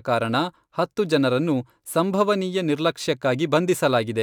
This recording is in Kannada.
ಕಾರಣ ಹತ್ತು ಜನರನ್ನು ಸಂಭವನೀಯ ನಿರ್ಲಕ್ಷ್ಯಕ್ಕಾಗಿ ಬಂಧಿಸಲಾಗಿದೆ.